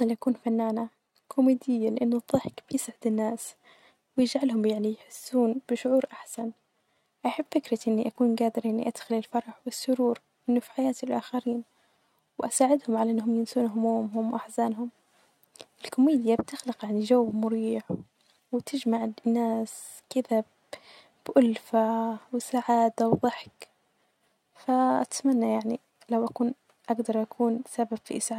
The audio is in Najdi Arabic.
أكون فنانة كوميدية لأنه الظحك بيسعد الناس ،ويجعلهم يعني يحسون بشعور ،أحسن أحب فكرة إني أكون جادرة إني أدخل الفرح والسرور أنه ف حياة الآخرين ،وأساعدهم على إنهم ينسون همومهم وأحزانهم ،الكوميديا بتخلق عن جو مريح وتجمع الناس كذا بألفة وسعادة وظحك ،فأتمني يعني لو اكون أجدر اكون سبب في